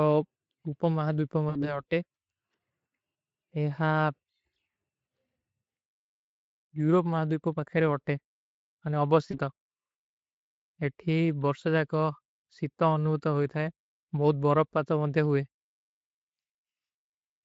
ଉପମାହ ଦୂପ ହୋତେ। ଯହା ଇଯୂରୋପ ମାହ ଦୂପ ପକ୍ଖରେ ହୋତେ। ଔର ଅବଶିତ। ଏଠୀ ବର୍ସା ଜାକୋ ସିତ୍ତା ଅନୂତ ହୋତା ହୈ, ମହୁଦ ବରବ୍ପାତ ଵନ୍ତେ ହୁଏ।